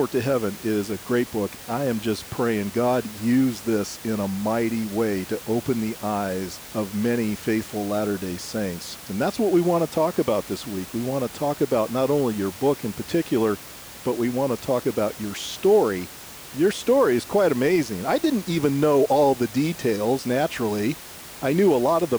to Heaven is a great book. I am just praying God use this in a mighty way to open the eyes of many faithful Latter day Saints. And that's what we want to talk about this week. We want to talk about not only your book in particular, but we want to talk about your story. Your story is quite amazing. I didn't even know all the details naturally. I knew a lot of the